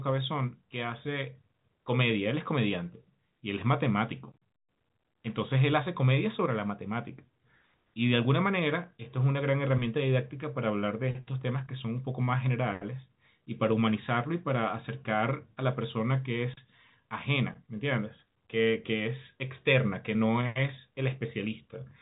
Cabezón que hace comedia, él es comediante y él es matemático. Entonces él hace comedias sobre la matemática. Y de alguna manera, esto es una gran herramienta didáctica para hablar de estos temas que son un poco más generales y para humanizarlo y para acercar a la persona que es ajena, ¿me entiendes? Que, que es externa, que no es el especialista.